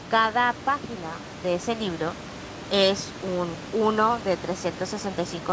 cada página de ese libro es un uno de 365